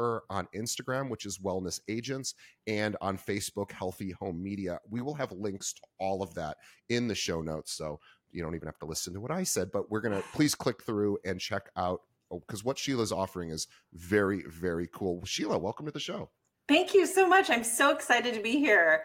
her on Instagram, which is Wellness Agents, and on Facebook, Healthy Home Media. We will have links to all of that in the show notes. So you don't even have to listen to what I said, but we're going to please click through and check out because oh, what Sheila's offering is very, very cool. Sheila, welcome to the show. Thank you so much. I'm so excited to be here.